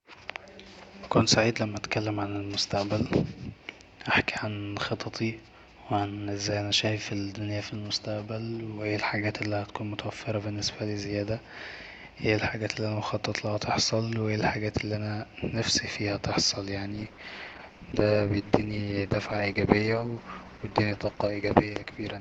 بكون سعيد لما اتكلم عن المستقبل احكي عن خططي وازاي أنا شايف الدنيا في المستقبل واي الحاجات اللي هتكون متوفرة بالنسبالي زيادة اي الحجات اللي انا بخططلها تحصل واي الحاجات اللي انا نفسي فيها تحصل يعني دا بيديني دفعة إيجابية طاقة إيجابية كبيرة